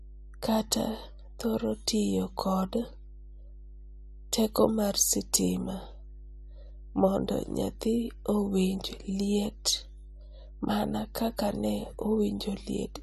kata thoro tiyo kod teko mar sitima mondo nyathi owinj liet mana kaka ne owinjo liet